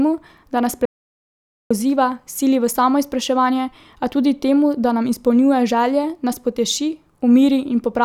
da nas poziva, sili v samoizpraševanje, a tudi temu, da nam izpolnjuje želje, nas poteši, umiri in popravi